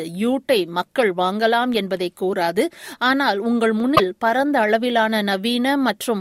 யூட்டை மக்கள் வாங்கலாம் என்பதை கூறாது ஆனால் உங்கள் முன்னிலையில் பரந்த அளவிலான நவீன மற்றும்